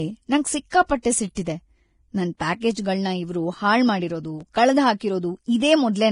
ನಂಗ್ ಸಿಕ್ಕಾಪಟ್ಟೆ ಸಿಟ್ಟಿದೆ, ನನ್ ಪ್ಯಾಕೇಜ್‌ಗಳ್ನ ಇವ್ರು ಹಾಳ್ಮಾಡಿರೋದು, ಕಳ್ದ್‌ಹಾಕಿರೋದು ಇದೇ ಮೊದ್ಲೇನಲ್ಲ.